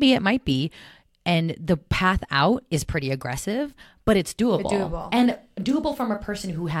be, it might be and the path out is pretty aggressive, but it's doable. But doable. And doable from a person who